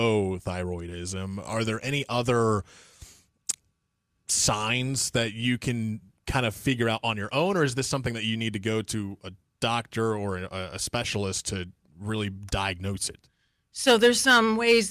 hypothyroidism? Are there any other signs that you can kind of figure out on your own, or is this something that you need to go to a doctor or a, a specialist to really diagnose it? So there's some ways